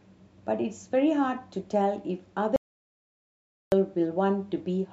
but it's very hard to tell if other will want to be